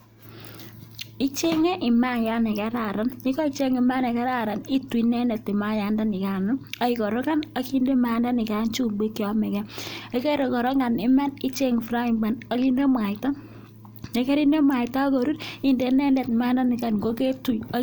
Ichenge maiyat nekararan, yekaicheng mayat nekararan ituii inendet mayandanikano ak ikorokan ak inde maiyandanikan chumbik cheyomeke, yekarikorokan iman icheng frying ban ak inde mwaita, yekerinde mwaita ak korur inde inendet mayandanikan koketui ak